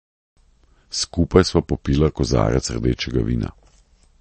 Skupaj sva popila kozarec rdečega vina.